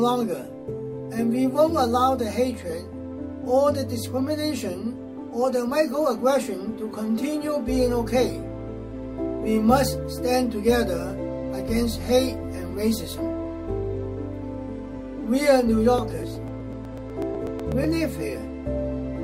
longer, and we won't allow the hatred or the discrimination or the microaggression to continue being okay. We must stand together against hate and racism. We are New Yorkers we live here. We